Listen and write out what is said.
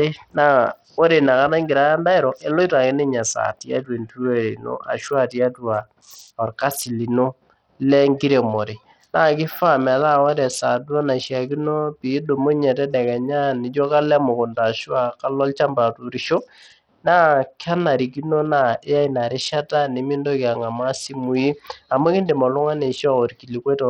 are naa ore inakata ingirara ntae airo eloito ake ninye esaa tiatua enturore ino ashu tiatua orkasi lino lenkiremore naa kifaa metaa ore esaa duo naishiakino pidumunye tedakenya nijo kalo emukunta ashua kalo olchamba aturisho naa kenarikino naa iya ina rishata nemintoki ang'amaa isimui amu ekindim oltung'ani aishoo orkilikuai